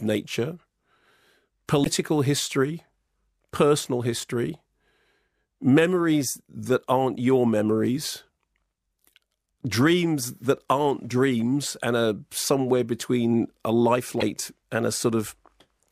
nature, political history, personal history, memories that aren't your memories, dreams that aren't dreams, and are somewhere between a lifelike state and a sort of